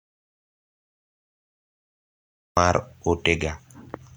mar ote ga